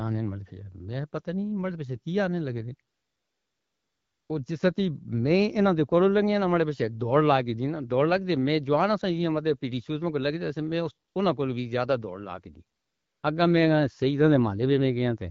جی نہ دوڑ لگ دی میں جوانو، سائی کی مطلب میں زیادہ دوڑ لاکے دی۔